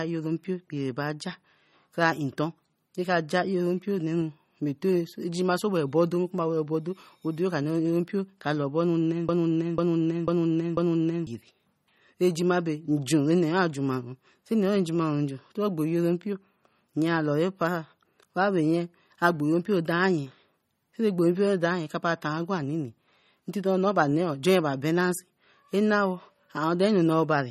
oro mkpo. ekpoo eba ja. Sara inton ja eroren mpio neru. omo bo bedo e oboro ka neeru oro mpio ka lobo nu neru kpiree ra juma bae aju rah ju ma ru. Nonu jima nju tuma gbo oro mpio yea lora papara kra bae nye mpio dae nye kabe gbo mpio dae nye. sorro gbo mpio dae yen kapa tan gwan nini ntito raba neere ajone abenansi. Adenu nee obari,